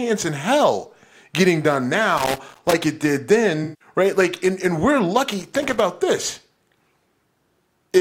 in hell getting done now like it did then, right? Like, and, and we're lucky. Think about this.